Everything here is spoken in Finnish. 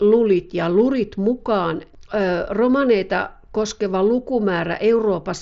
lulit ja lurit mukaan, äh, romaneita koskeva lukumäärä Euroopassa